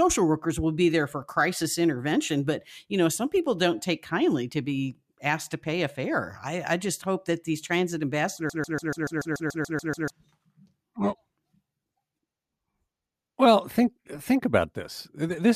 social workers will be there for crisis intervention, but you know, some people don't take kindly to be asked to pay a fare. I, I just hope that these transit ambassadors Well, well, think think about this. This